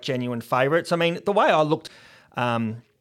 genuine favourites. I mean, the way I looked um,